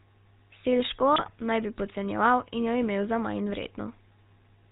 Selškovo naj bi podcenjeval in jo imel za manjvredno.